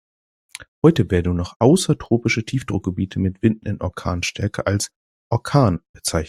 Heute werden nur noch außertropische Tiefdruckgebiete mit Winden in Orkanstärke als „Orkan“ bezeichnet.